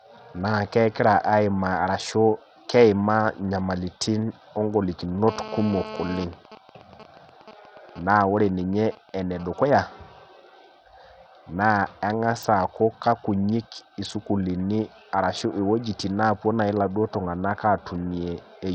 naa kekira aimaa arashu keimaa inyamalitin ogolikinot kumok oleng'. Naa wore ninye enedukuya, naa engas aaku kekunyik isukuulini arashu ewojitin naapuo naaji ilatii tung'anak aatumie